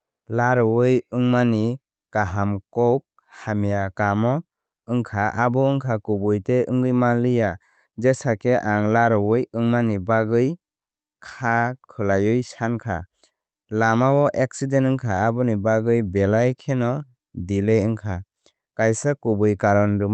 Laroui wngmani kahamkuk hamya kamo wngkha abo wngkha kubui tei wngwi manliya jesa khe ang laroui wngmani bagwi kha khwlaiwi sankha. Lamao accident wngkha aboni bagwi belai kheno delay wngkha. Kaisa kubui karon